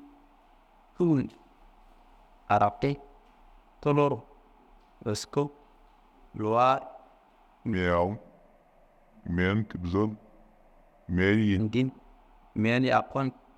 uwun, arraki, tullur, wusku, luwar, mewu, meyen tullon, meyen yindin, meyen yakkun,